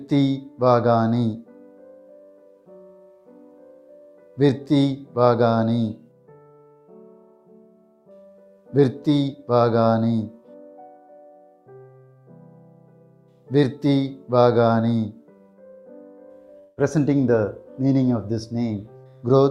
Virti Vaghani. Virti Vaghani. Virti Vaghani. Virti Vaghani. Presenting the meaning of this name growth,